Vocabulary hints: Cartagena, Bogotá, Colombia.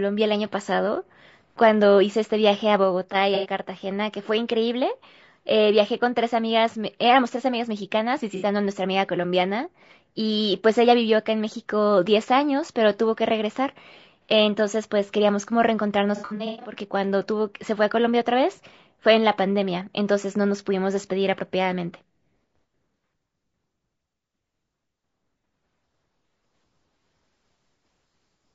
Colombia el año pasado, cuando hice este viaje a Bogotá y Cartagena, que fue increíble. Eh, viajé con tres amigas, me- éramos tres amigas mexicanas visitando a nuestra amiga colombiana y pues ella vivió acá en México 10 años, pero tuvo que regresar. Entonces pues queríamos como reencontrarnos con ella porque cuando tuvo, se fue a Colombia otra vez fue en la pandemia, entonces no nos pudimos despedir apropiadamente.